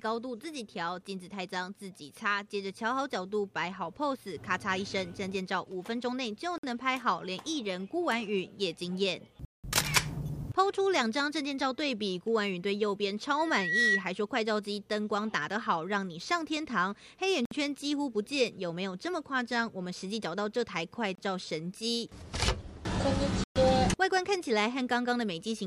高度自己调，镜子太脏自己擦，接着调好角度摆好 pose，咔嚓一声，证件照五分钟内就能拍好，连艺人顾婉宇也惊艳。抛出两张证件照对比，顾婉宇对右边超满意，还说快照机灯光打得好，让你上天堂，黑眼圈几乎不见，有没有这么夸张？我们实际找到这台快照神机。外观看起来和刚刚的美机型